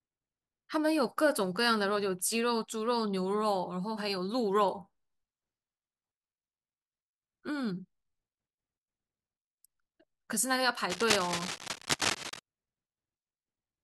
他们有各种各样的肉，有鸡肉、猪肉、牛肉，然后还有鹿肉，嗯，可是那个要排队哦，